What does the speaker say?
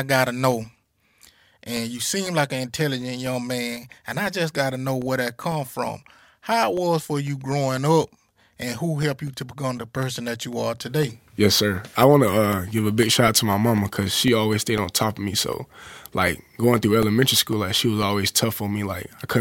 gotta know, and you seem like an intelligent young man, and I just gotta know where that come from. How it was for you growing up, and who helped you to become the person that you are today? Yes, sir. I want to uh, give a big shout out to my mama because she always stayed on top of me. So like going through elementary school, like she was always tough on me. Like I couldn't